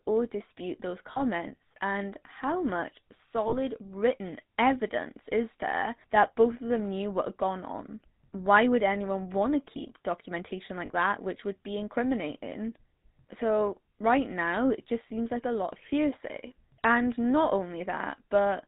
or dispute those comments, and how much solid written evidence is there that both of them knew what had gone on? why would anyone want to keep documentation like that, which would be incriminating? So, right now, it just seems like a lot of hearsay. And not only that, but